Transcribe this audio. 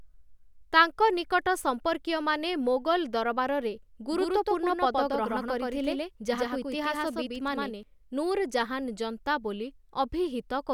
ତାଙ୍କ ନିକଟ ସମ୍ପର୍କୀୟମାନେ ମୋଗଲ୍‌ ଦରବାରରେ ଗୁରୁତ୍ୱପୂର୍ଣ୍ଣ ପଦ ଗ୍ରହଣ କରିଥିଲେ, ଯାହାକୁ ଇତିହାସବିତ୍‌ମାନେ 'ନୂର୍‌ ଜାହାନ୍‌ ଜନ୍ତା' ବୋଲି ଅଭିହିତ